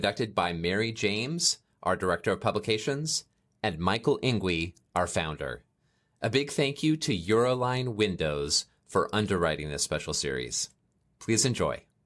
conducted by Mary James, our Director of Publications, and Michael Ingui, our founder. A big thank you to Euroline Windows for underwriting this special series. Please enjoy.